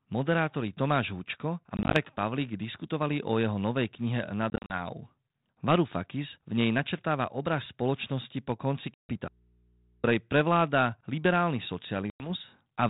Moderátori Tomáš Hučko a Marek Pavlik diskutovali o jeho novej knihe Another Now. Varufakis v nej načrtáva obraz spoločnosti po konci kapitalizmu, ktorej prevláda liberálny socializmus a v